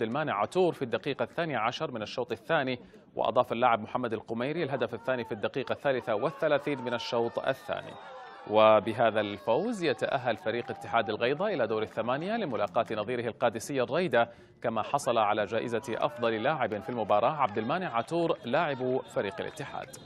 المانع عتور في الدقيقة الثانية عشر من الشوط الثاني وأضاف اللاعب محمد القميري الهدف الثاني في الدقيقة الثالثة والثلاثين من الشوط الثاني وبهذا الفوز يتأهل فريق اتحاد الغيضة إلى دور الثمانية لملاقاة نظيره القادسية الريدة كما حصل على جائزة أفضل لاعب في المباراة عبد المانع عتور لاعب فريق الاتحاد